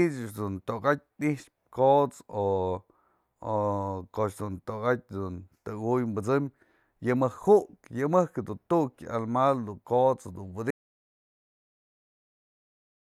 ech toka'atë i'ixpë ko'ots koch dun tokatë dun tëku'uy pësëm, yë mëjk ju'uk, yë mëjk jadun tukyë almal dun ko'ots wydyjpë